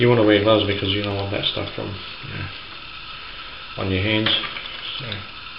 you want to wear gloves because you don't want that stuff from on your hands. So.